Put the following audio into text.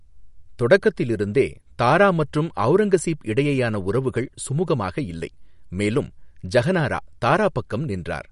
தொடக்கத்திலிருந்தே, தாரா மற்றும் அவுரங்கசீப் இடையேயான உறவுகள் சுமுகமாக இல்லை, மேலும் ஜஹநாரா தாரா பக்கம் நின்றார்.